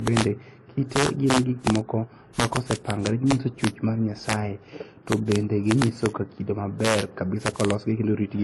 mabende, kite gin gik moko makosepangre ginyiso chuech mar Nyasaye. To bende ginyisoga kido maber kabisa kolosgi gi luedo